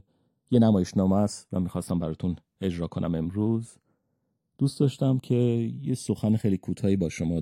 یه نمایشنامه است و میخواستم براتون اجرا کنم امروز دوست داشتم که یه سخن خیلی کوتاهی با شما